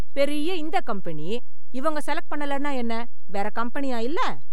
பெரிய இந்த கம்பெனி இவங்க செலக்ட் பண்ணலைனா என்ன வேற கம்பெனியா இல்ல